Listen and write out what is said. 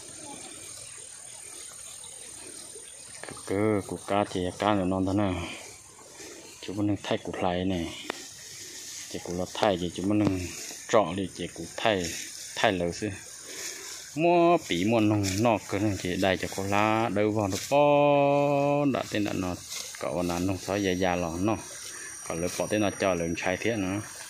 cứ củ cá thì cá nó non thế nào chúng mình thay củ lại này chỉ củ lót thay thì chúng mình chọn đi chỉ củ thay thay lỡ xưa mua bỉ mua nông nọ cơ nên chỉ đại cho cô lá đâu vào được po đã tên đã nó cậu là nông sói dài dài lỏng nó còn lấy bỏ tên là cho lớn trái thiết nữa